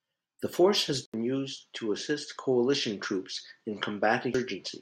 The force has been used to assist Coalition troops in combatting insurgency.